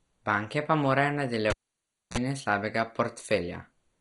Banke pa morajo nadaljevati čiščenje slabega portfelja.